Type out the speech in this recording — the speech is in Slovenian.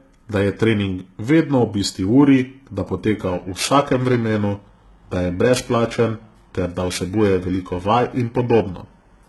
da je trening vedno ob isti uri, da poteka v vsakem vremenu, da je brezplačen ter da vsebuje veliko vaj in podobno.